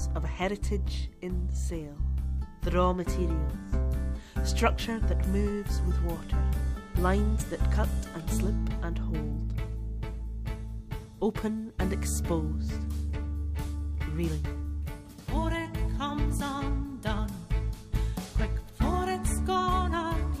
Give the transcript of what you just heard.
of a heritage in sail, the raw materials, structure that moves with water, lines that cut and slip and hold, open and exposed, reeling.